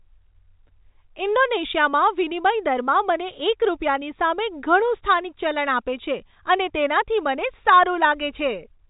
ઇન્ડોનેશિયામાં વિનિમય દરમાં મને એક રૂપિયાની સામે ઘણું સ્થાનિક ચલણ આપે છે અને તેનાથી મને સારું લાગે છે.